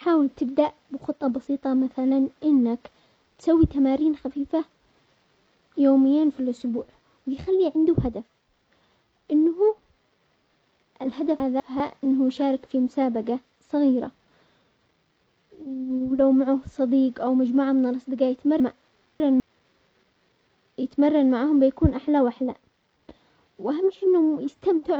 حاول تبدأ بخطة بسيطة، مثلا انك تسوي تمارين خفيفة يوميا في الاسبوع، ويخلي عنده هدف انه هو-الهدف هذا ان هو يشارك في مسابقة صغيرة، ولو معه صديق او مجموعة من الاصدقاء يتمرن مع-يتمرن معاهم بيكون احلى واحلى، واهم شي انهم يستمتعوا